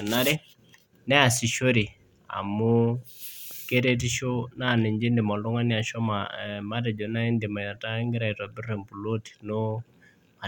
nenare neesishore amu na niche naaji indim oltungani aitumiyia naaji matejo ingira aitobir empuloot ino